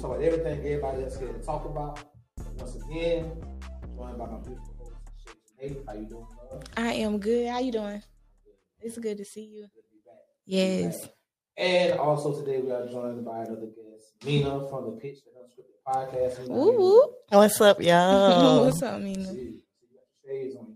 talk about everything everybody else here to talk about. Once again, I'm joined by my beautiful host, Hey, how you doing? Love? I am good. How you doing? It's good to see you. Yes. And also today we are joined by another guest, Mena from the Pitch and Unscripted Podcast. Ooh, what's up, y'all? what's up, Mena?